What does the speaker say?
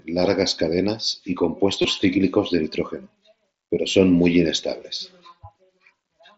largas cadenas y compuestos cíclicos de nitrógeno, pero son muy inestables.